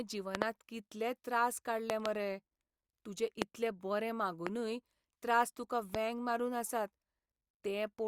जीवनांत कितलें त्रास काडलें मरे, तुजें इतले बरें मागुनूय त्रास तुका वेंग मारून आसात ते